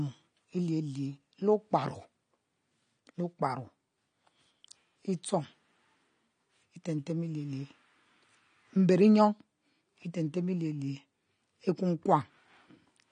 e liehe le okparo e'tuong item tem e' lilie mberiyung item tem ililie e;kukuam